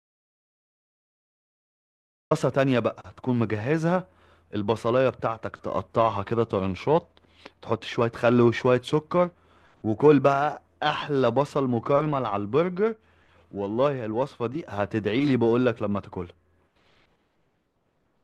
ولا طاسه تانية بقى هتكون مجهزها البصلايه بتاعتك تقطعها كده طرنشات تحط شويه خل وشويه سكر وكل بقى احلى بصل مكرمل على البرجر والله الوصفه دي هتدعي لي بقول لك لما تاكلها